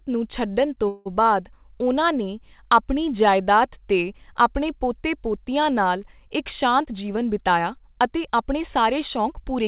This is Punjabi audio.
ਨੂੰ ਛੱਡਣ ਤੋਂ ਬਾਅਦ, ਉਨ੍ਹਾਂ ਨੇ ਆਪਣੀ ਜਾਇਦਾਦ 'ਤੇ ਆਪਣੇ ਪੋਤੇ ਪੋਤੀਆਂ ਨਾਲ ਇਕ ਸ਼ਾਂਤ ਜੀਵਨ ਬਿਤਾਇਆ, ਅਤੇ ਆਪਣੇ ਸਾਰੇ ਸ਼ੌਕ ਪੂਰੇ